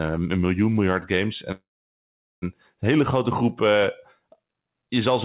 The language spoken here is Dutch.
een miljoen miljard games. En een hele grote groep je zal ze